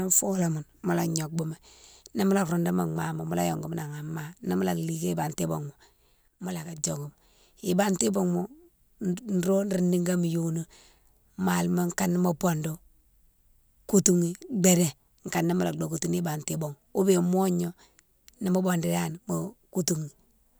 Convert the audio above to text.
folémounne, mola gnobemi, ni mola roundou mo mama, mola yongoumi nan an mame, ni mola ligué ibati bougma mola ka diongou. Ibanti bougmo nro ro nigome yoni, malma kane mo bondou, koutini dédé, kane mola dokétine ibantine bougme, oubien mogna ni mo bondi dane mo koutini